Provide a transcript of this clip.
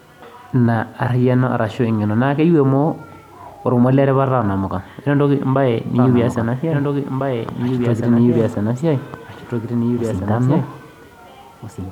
na ariano ashu engeno eripaya onamuka ore entoki niyieu pias enasia na osintano